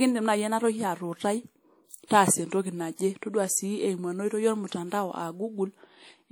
eikindim nai enatoki atuutai taasa entoki naje, toduaa sii eimu enooitoi olmutandao [aa] google